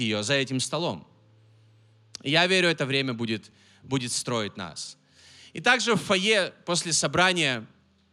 ее за этим столом. Я верю, это время будет, будет строить нас. И также в фойе после собрания,